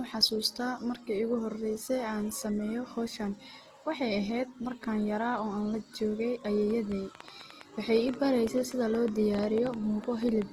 xasuusta marki iigu horeyso aan sameeye howshan waxeey ibareyse sida loo sameeyo asaga oo hilib